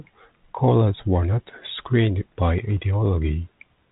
callers were not screened by ideology.